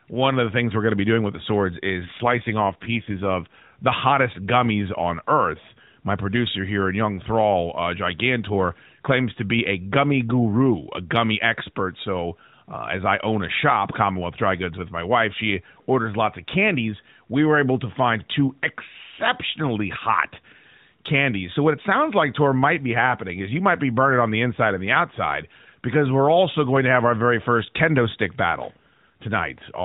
one of the things we're going to be doing with the swords is slicing off pieces of the hottest gummies on earth. My producer here in Young Thrall, uh, Gigantor, claims to be a gummy guru, a gummy expert. So, uh, as I own a shop, Commonwealth Dry Goods, with my wife, she orders lots of candies. We were able to find two exceptionally hot candies. So, what it sounds like, Tor, might be happening is you might be burning on the inside and the outside because we're also going to have our very first kendo stick battle tonight on